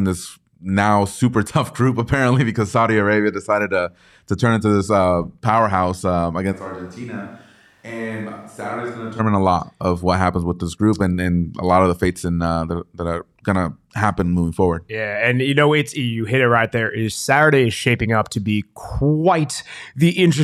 this now super tough group, apparently, because Saudi Arabia decided to to turn into this uh, powerhouse um, against Argentina. And Saturday is going to determine a lot of what happens with this group and, and a lot of the fates in, uh, that, that are going to happen moving forward. Yeah, and you know it's you hit it right there. Is Saturday is shaping up to be quite the interesting